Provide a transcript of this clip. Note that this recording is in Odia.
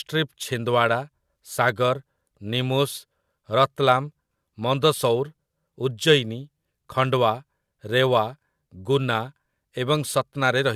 ଏୟାରଷ୍ଟ୍ରିପ୍‌ ଛିନ୍ଦୱାଡ଼ା, ସାଗର୍, ନିମୁସ୍, ରତ୍‌ଲାମ୍, ମନ୍ଦସୌର୍, ଉଜ୍ଜୟିନୀ, ଖଣ୍ଡୱା, ରେୱା, ଗୁନା ଏବଂ ସତ୍‌ନାରେ